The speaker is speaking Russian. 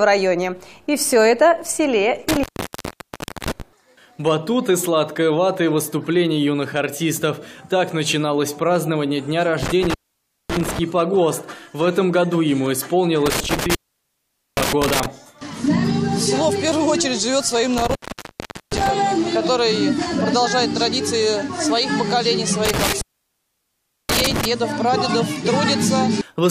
в районе. И все это в селе Батуты, сладкая вата и выступления юных артистов. Так начиналось празднование дня рождения погост. В этом году ему исполнилось Село в первую очередь живет своим который продолжает традиции своих поколений, своих дедов, прадедов трудится. В